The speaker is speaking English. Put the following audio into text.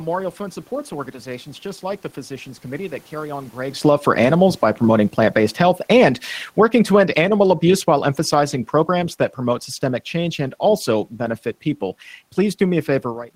Memorial Fund supports organizations just like the Physicians Committee that carry on Greg's love for animals by promoting plant based health and working to end animal abuse while emphasizing programs that promote systemic change and also benefit people. Please do me a favor right